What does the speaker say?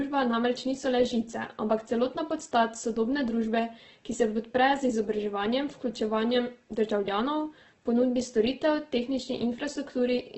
družba namreč niso le žice, ampak celotna podstat sodobne družbe, ki se podpre z izobraževanjem, vključevanjem državljanov, ponudbi storitev, tehnični infrastrukturi